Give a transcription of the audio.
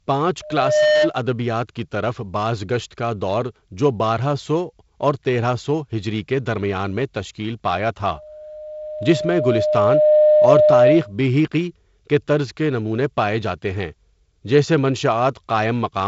پانچ کلاسیکل ادبیات کی طرف بازگشت کادور جو بارہ سو اور تیرہ سو ہجری کے درمیان میں تشکیل پایا تھا جس میں گلستان اور تاریخ بیہہقی کے طرز کے نمونے پائے جاتے ہیں، جیسے منشآت قائم مقام